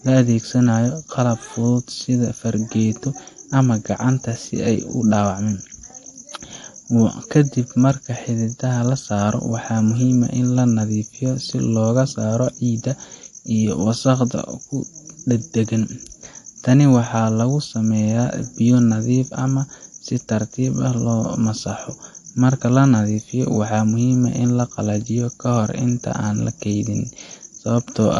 la adeegsado qalab fudud sida fargeeto ama gacanta, si aanay u dhaawacmin. Kadib marka xididdada la saaro, waxaa muhiim ah in la nadiifiyo si looga saaro ciidda iyo wasakhda ku dhagan. Tani waxaa lagu sameeyaa biyo nadiif ah ama in si tartiib ah loo masaxo. Marka la nadiifiyo, waxaa muhiim ah in la qalajiyo kahor inta aan la keydin, sababtoo